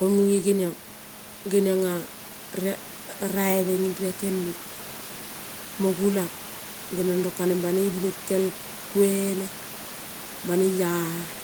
ko mune, genion a raibe nin rioten noi mo gulan kanen banoi bunol kel kuene banoi-a